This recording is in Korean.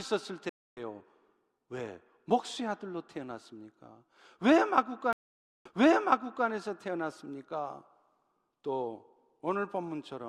있었을 텐데요. 왜? 목수의 아들로 태어났습니까? 왜 마국간에서 태어났습니까? 또 오늘 본문처럼